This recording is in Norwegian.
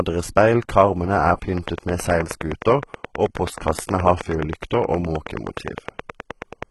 sladrespeil, karmene er pyntet med seilskuter, og postkassene har fyrlykter og måkemotiv.